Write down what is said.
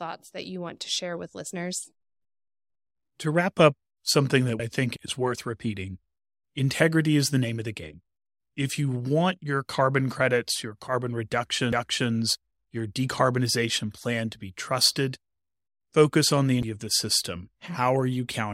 thoughts that you want to share with listeners? To wrap up, something that I think is worth repeating integrity is the name of the game. If you want your carbon credits, your carbon reductions, your decarbonization plan to be trusted, focus on the of the system. How are you counting?